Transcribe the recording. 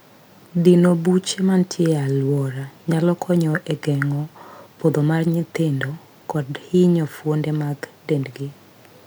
Dino buche mantie e aluora nyalo konyo e geng'o podho mar nyithindo kod hinyo fuonde mag dendgi.